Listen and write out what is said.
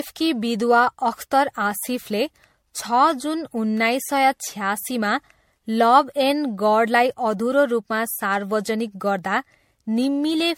आसिफकी विधवा अख्तर आसिफले छ जुन उन्नाइस सय छयासीमा लभ एन्ड गडलाई अधुरो रूपमा सार्वजिक गर्दा निम्मीले